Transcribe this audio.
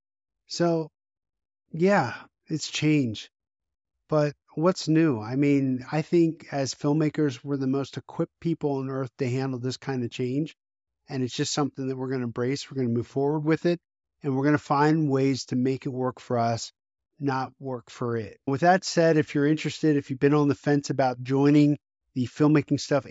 So, yeah, it's change. But what's new? I mean, I think as filmmakers, we're the most equipped people on earth to handle this kind of change. And it's just something that we're going to embrace. We're going to move forward with it. And we're going to find ways to make it work for us, not work for it. With that said, if you're interested, if you've been on the fence about joining the Filmmaking Stuff